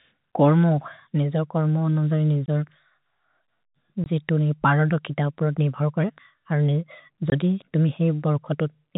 कोर्मो, नेजोर्, कोर्मो, नोजोरि नेजोर्, जि तो ने परदो कितपुर नेभर् करे। अरो हेइ जोदि तुमि हेइ बोर् खतु